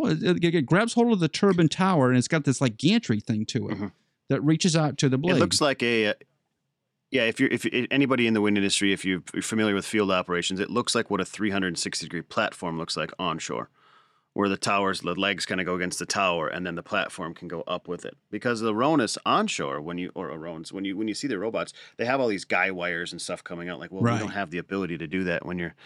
It, it, it, grabs hold of the turbine tower and it's got this like gantry thing to it mm-hmm. that reaches out to the blade. It looks like a. Uh, yeah, if you're if anybody in the wind industry, if you're familiar with field operations, it looks like what a 360 degree platform looks like onshore where the towers, the legs kind of go against the tower, and then the platform can go up with it. Because the is onshore, when you or Aerones, when you when you see the robots, they have all these guy wires and stuff coming out. Like, well, right. we don't have the ability to do that when you're